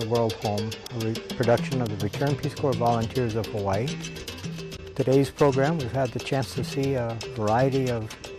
the World Home, a production of the Return Peace Corps Volunteers of Hawaii. Today's program, we've had the chance to see a variety of